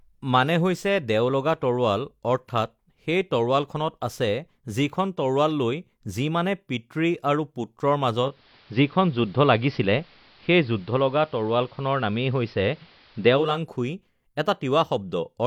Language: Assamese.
মানে হৈছে দেও লগা তৰোৱাল অৰ্থাৎ সেই তৰোৱালখন আছে যিখন তৰোৱাল লৈ যি মানে পিতৃ আৰু পুত্ৰৰ মাজত যিখন যুদ্ধ লাগিছিলে সেই যুদ্ধ লগা তৰোৱালখনৰ নামেই হৈছে দেও লাঙখুই এটা তিৱা শব্দ